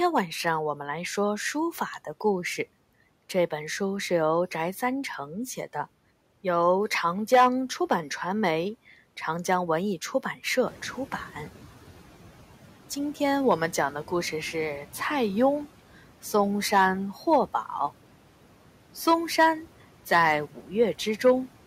天晚上我们来说书法的故事。这本书是由翟三成写的，由长江出版传媒、长江文艺出版社出版。今天我们讲的故事是蔡邕《嵩山获宝》。嵩山在五岳之中，